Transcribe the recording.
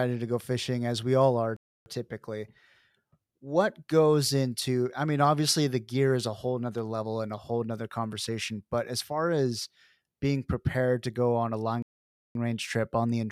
to go fishing, as we all are typically what goes into i mean obviously the gear is a whole nother level and a whole nother conversation but as far as being prepared to go on a long range trip on the